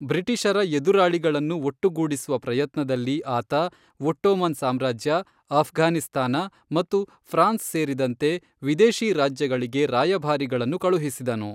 ಬ್ರಿಟಿಷರ ಎದುರಾಳಿಗಳನ್ನು ಒಟ್ಟುಗೂಡಿಸುವ ಪ್ರಯತ್ನದಲ್ಲಿ ಆತ ಒಟ್ಟೋಮನ್ ಸಾಮ್ರಾಜ್ಯ, ಆಫ್ಘಾನಿಸ್ತಾನ ಮತ್ತು ಫ್ರಾನ್ಸ್ ಸೇರಿದಂತೆ ವಿದೇಶಿ ರಾಜ್ಯಗಳಿಗೆ ರಾಯಭಾರಿಗಳನ್ನು ಕಳುಹಿಸಿದನು.